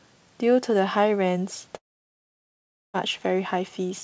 due to the high rents charge very high fees